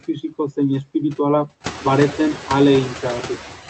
fisiko zein espirituala baretzen ahalegintzeagatik.